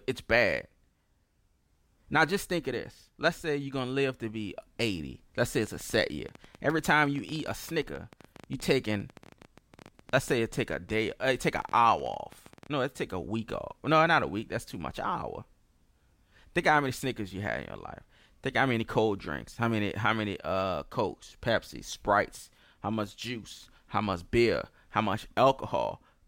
it's bad. Now just think of this. Let's say you're gonna live to be 80. Let's say it's a set year. Every time you eat a Snicker, you taking let's say it take a day uh, it take an hour off. No, it take a week off. No, not a week, that's too much. An hour. Think how many Snickers you had in your life. Think how many cold drinks, how many how many uh cokes, Pepsi, Sprites, how much juice, how much beer, how much alcohol.